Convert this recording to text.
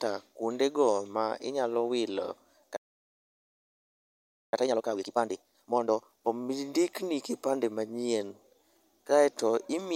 kwondego ma inyalo wilo kata inyalo kawe kipande mondo ondikni kipande manyien. Kaeto